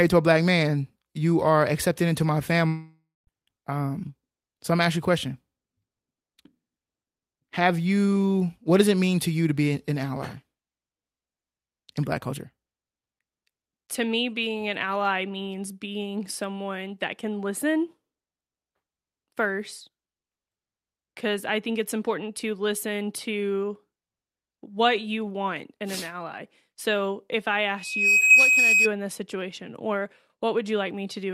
to a black man. You are accepted into my family. Um, so I'm ask you a question have you what does it mean to you to be an ally in black culture to me being an ally means being someone that can listen first because i think it's important to listen to what you want in an ally so if i ask you what can i do in this situation or what would you like me to do